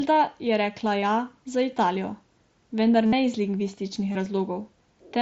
je rekla ja za Italijo, vendar ne iz lingvističnih razlogov,